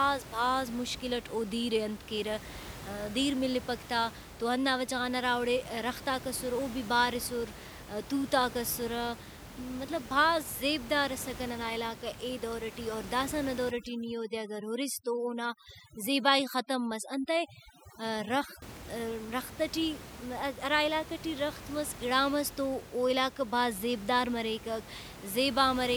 بھاز بھاز مشکل اٹ او دِیر ئے انت کیرہ (voice)دِیر ملپک تا تو ہندا وجہ غان ہرا اوڑے درختاک اسر او بھی بارِسُر تُوتاک اسرہ مطلب بھاز زیبدار اسکہ ننا علاقہ اے دور ٹی اور داسہ نا دور ٹی نی اودے اگر ہُرس تو اونا زیبائی ختم مس انتئے درخت درخت ہرا علاقہ ٹی درخت مس گڑا مس تو او علاقہ بھاز زیبدار مریکک زیبا